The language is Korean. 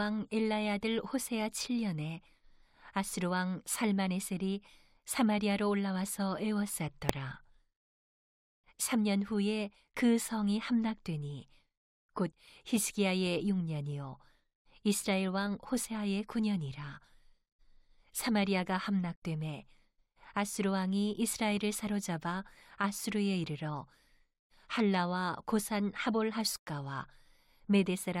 왕 엘라의 아들 호세아 7년에 아스르 왕 살마네셀이 사마리아로 올라와서 애워쌌더라. 3년 후에 그 성이 함락되니 곧 히스기야의 6년이요 이스라엘 왕 호세아의 9년이라. 사마리아가 함락됨에 아스르 왕이 이스라엘을 사로잡아 아스르에 이르러 할라와 고산 하볼 하숫가와 메대